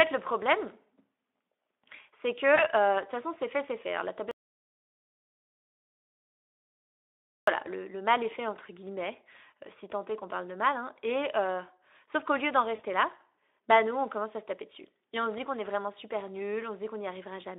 fait, le problème, c'est que euh, de toute façon c'est fait c'est fait. Hein. la tablette voilà le, mal est fait entre guillemets, euh, si tant est qu'on parle de mal. Hein. et sauf qu'au lieu d'en rester là, bah nous on commence à se taper dessus. Et on se dit qu'on est vraiment super nul, on se dit qu'on n'y arrivera